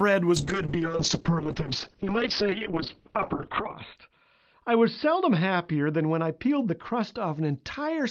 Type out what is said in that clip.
bread was good beyond superlatives. You might say it was upper crust. I was seldom happier than when I peeled the crust off an entire